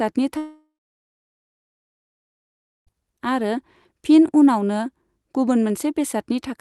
बेसादनि आरो फिन उनावनो गुबुन मोनसे बेसादनि थाखाय